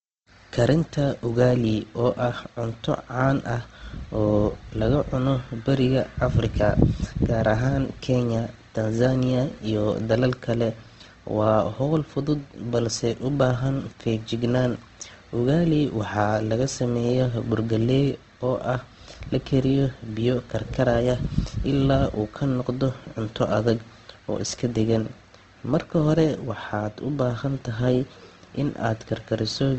Karinta ugali, oo ah cunto caan ah oo laga cuno Bariga Afrika, gaar ahaan Kenya, Tanzania iyo dalal kale, waa hawl fudud balse u baahan feejignaan. Ugali waxaa laga sameeyaa bur galley ah oo lagu kariyo biyo karkaraya ilaa uu ka noqdo cunto adag oo isku dheggan. Marka hore, waxaad u baahan tahay in aad karkariso